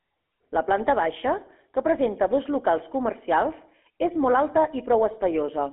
La planta baixa, que presenta dos locals comercials, és molt alta i prou espaiosa.